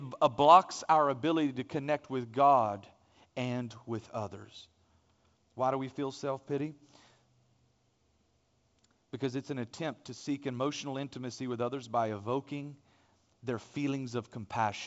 blocks our ability to connect with God and with others. Why do we feel self pity? Because it's an attempt to seek emotional intimacy with others by evoking their feelings of compassion.